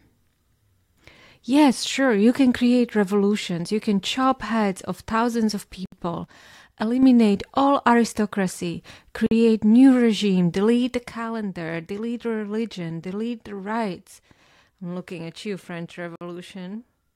Yes, sure, you can create revolutions, you can chop heads of thousands of people, eliminate all aristocracy, create new regime, delete the calendar, delete religion, delete the rights. I'm looking at you, French Revolution